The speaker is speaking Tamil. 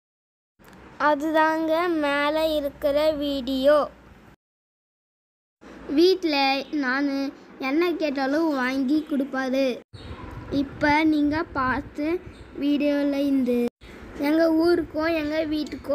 அதுதாங்க மேலே இருக்கிற வீடியோ வீட்டில் நான் என்ன கேட்டாலும் வாங்கி கொடுப்பாரு இப்போ நீங்கள் பார்த்து வீடியோவில் இருந்து எங்கள் ஊருக்கும் எங்கள் வீட்டுக்கும்